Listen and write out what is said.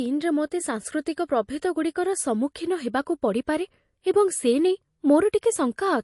ଚୀନରେ ମୋତେ ସାଂସ୍କୃତିକ ପ୍ରଭେଦଗୁଡ଼ିକର ସମ୍ମୁଖୀନ ହେବାକୁ ପଡ଼ିପାରେ ଏବଂ ସେ ନେଇ ମୋର ଟିକେ ଶଙ୍କା